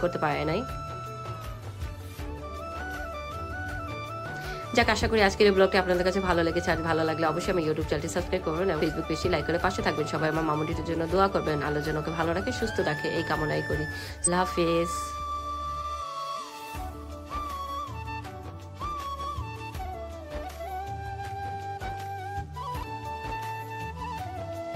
করতে পারে নাই যাক আশা করি আজকের এই ব্লগটি আপনাদের কাছে ভালো লেগেছে আর ভালো লাগলে অবশ্যই আমি ইউটিউব চ্যানেলটি সাবস্ক্রাইব করবেন এবং ফেসবুক পেজটি লাইক করে পাশে থাকবেন সবাই আমার মামুটির জন্য দোয়া করবেন আলোচনাকে ভালো রাখে সুস্থ রাখে এই কামনাই করি আল্লাহ হাফেজ